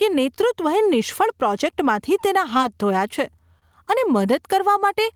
કે નેતૃત્વએ નિષ્ફળ પ્રોજેક્ટમાંથી તેના હાથ ધોયા છે અને મદદ કરવા માટે